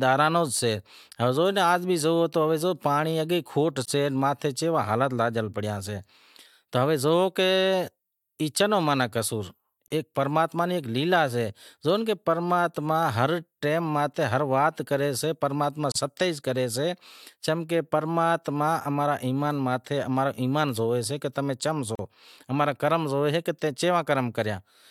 رو سے، زو اگے بھی زو پانڑی ری کھوٹ سے ماتھے کیوو حٓلت لاگل پڑیل سے، جو اے کینو قصور سے، اے پرماتما ری لیلا سے زو ناں پرماتما ہر ٹیم ماتھے ہر وات کریسے پرماتما ستیئ کری سے چمکہ پرماتما امارو ایمان زوئیسے کہ تمیں چم زو امارا کرم زوئے سے کہ تیں کیہوا کرم کریا